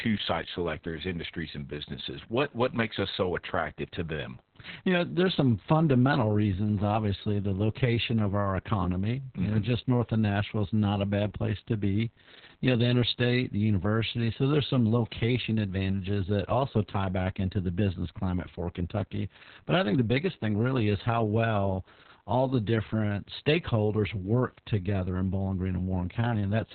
to site selectors, industries, and businesses? What what makes us so attractive to them? You know, there's some fundamental reasons. Obviously, the location of our economy. You mm-hmm. know, just north of Nashville is not a bad place to be. You know, the interstate, the university. So there's some location advantages that also tie back into the business climate for Kentucky. But I think the biggest thing really is how well all the different stakeholders work together in Bowling Green and Warren County, and that's